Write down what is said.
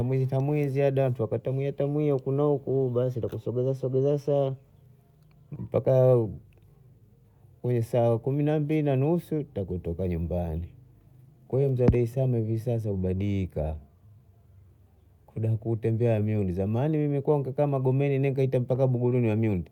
tamwi tamwiziada tamwia tamwia huku na huku basi tatusogeza sogeza saa mpaka kwenye saa kumi na mbili na nusu takutoka nyumbani, kwa hiyo mji wa daslam hivi sasa umebadiika kuna kutembea miuni zamani kukiaa magomeni mpaka buguruni wa myunda